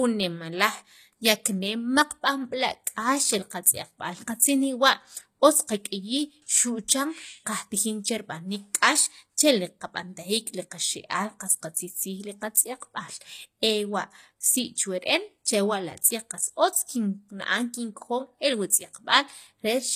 jun nemalaj yakneem maqb'anla' k'ax chel qatz'yaqb'aal qatzij ne'wa otz qak'iyij xu' chan kajtijin che rib'aniik k'ax chel qab'antajiik li qaxe'aal qas qatzijtzij li qatz'yaqb'al ewa' si chuwa re'en che ewa' li atzyaq che qas otz kinna'an kinkojon el wutz'yaqb'al re